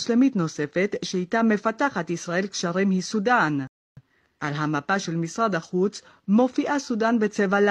מוסלמית נוספת שאיתה מפתחת ישראל קשרים היא סודאן. על המפה של משרד החוץ מופיעה סודאן בצבע